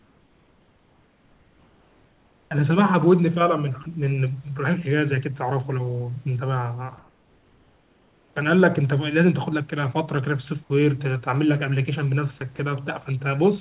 انا سامعها بودني فعلا من من ابراهيم حجازي اكيد تعرفه لو متابع كان قال لك انت لازم تاخد لك كده فتره كده في السوفت وير ت- تعمل لك ابلكيشن بنفسك كده بتاع فانت بص